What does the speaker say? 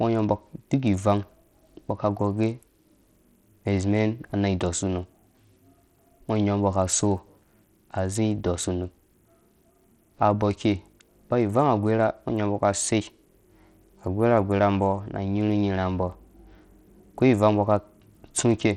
ngɔ nyangɔ mbɔ ka duk ivang mbɔ ka gɔrgɛ mɛn zĩ mɛn anang idɔsu num ngɔ nyaɔ mbɔ ke so azĩ dɔsu unum abɔɔ kei bawu ivang a gora ngɔ nya mbɔ ka sei agora agora mbɔ na nyirhũ nyirhã mbɔ akwai ivang mbɔ ka tsu tvei